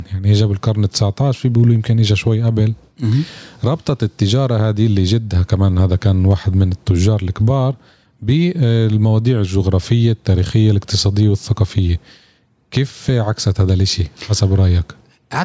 يعني اجى بالقرن 19 في بيقولوا يمكن اجى شوي قبل ربطة التجارة هذه اللي جدها كمان هذا كان واحد من التجار الكبار بالمواضيع الجغرافية التاريخية الاقتصادية والثقافية كيف عكست هذا الاشي حسب رأيك؟